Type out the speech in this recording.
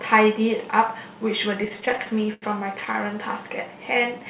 tidy it up which will distract me from my current task at